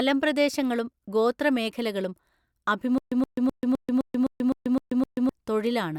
മലമ്പ്രദേശങ്ങളും ഗോത്ര മേഖലകളും തൊഴിലാണ്.